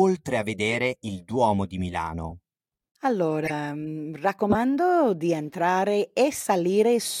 oltre a vedere il Duomo di Milano? Allora, mhmm, raccomando di entrare e salire